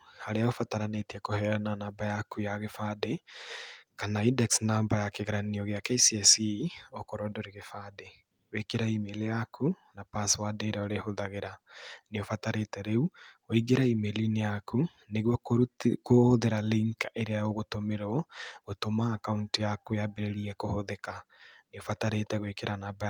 harĩa ũbataranĩtie kũheana namba yaku ya gĩbandĩ, kana index number yaku ya KCSE okorwo ndũrĩ kĩbandĩ. Wĩkĩre email yaku na password ĩrĩa ũrĩhũthagĩra. Nĩ ũbatarĩte rĩu ũingĩre email inĩ yaku nĩguo kũhũthĩra link ĩrĩa ũgũtũmĩrwo gũtũma akaũnti yaku yaambĩrĩrie kũhũthĩka. Nĩ ũbatarĩte gwĩkĩra namba